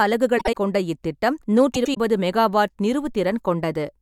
அலகுகளைக் கொண்ட இத்திட்டம், நூற்றி இருபது மெகாவாட் நிறுவுதிறன் கொண்டது.